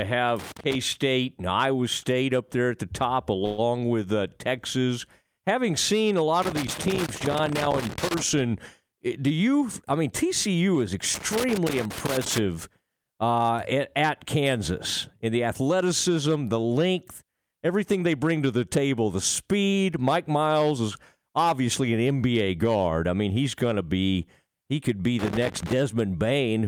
have K State and Iowa State up there at the top, along with uh, Texas, having seen a lot of these teams, John, now in person, do you? I mean, TCU is extremely impressive uh, at, at Kansas in the athleticism, the length, everything they bring to the table, the speed. Mike Miles is obviously an NBA guard. I mean, he's going to be he could be the next Desmond Bane,